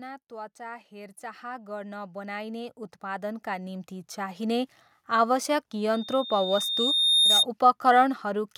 त्वचा हेरचाह गर्न बनाइने उत्पादनका निम्ति चाहिने आवश्यक यन्त्रोपवस्तु र उपकरणहरू